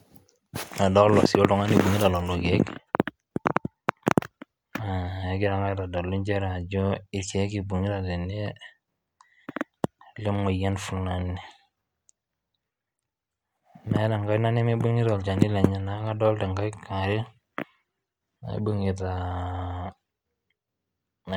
adolita sii oltungani loibung'uta lelo ilkieek egira naa aitodolu inchere ajo esiaki eibung'uta tende emoyian fulani meeta enkaina nemeibung'ut ilcheni lenyenyana adolita inkaik aare naibung'uta ilkeek naa